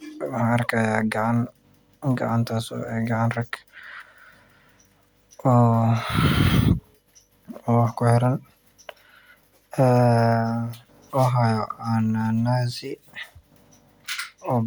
arka qacan raag waxa waye cananas ee